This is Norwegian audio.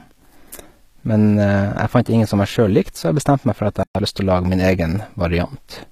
Men jeg fant ingen som jeg sjøl likte, så jeg bestemte meg for at jeg hadde lyst til å lage min egen variant.